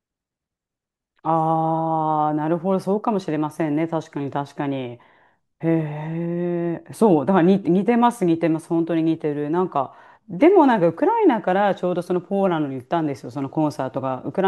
ああ、なるほど、そうかもしれませんね。確かに確かに。へえ、そう、だから似、似てます、似てます、本当に似てる。なんか、でもなんか、ウクライナからちょうどそのポーランドに行ったんですよ、そのコンサートが。ウクラ